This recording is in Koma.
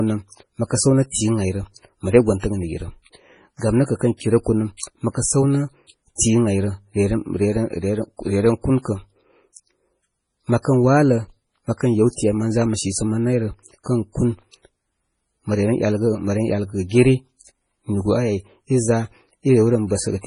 kunəm, mə sawnə ti ən áy rə, mə re gentə gə nigi rə. Gam nə kə kən kirə kunəm məkə səw nə ti ən áy rə, re ren, re ren, re ren, re ren kún kə. Mə kən watə mə kən yew ti áy mən za mən si sə man nayrə, kən kun, ma reren ‘yalgə, mə re ren ‘yal kə geri nigu áy ay`. Iza i rewren bə səgə